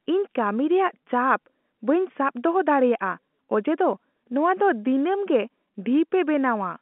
ᱤᱧ ᱠᱟᱹᱢᱤ ᱨᱮᱭᱟᱜ ᱪᱟᱯ ᱵᱟᱹᱧ ᱥᱟᱵ ᱫᱚᱦᱚ ᱫᱟᱲᱮᱭᱟᱜᱼᱟ ᱚᱡᱮ ᱫᱚ ᱱᱚᱣᱟ ᱫᱚ ᱫᱤᱱᱟᱹᱢ ᱜᱮ ᱰᱷᱤᱯᱮ ᱵᱮᱱᱟᱣᱟ ᱾